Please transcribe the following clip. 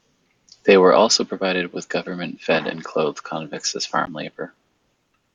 They were also provided with government-fed and clothed convicts as farm labour.